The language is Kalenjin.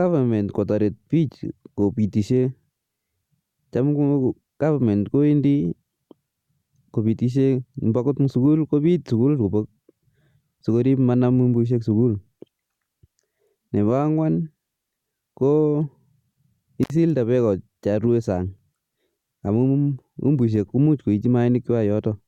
goverment kotorit pich kopitishe cha ko goverment kowendi kopitishe mbakot in sukul kopit sukul kobok so korip manam umbushek sukul ,nepa angwan ko isilde beko cha rue sang amu umbushek ko muj koichi maainik kwai yoto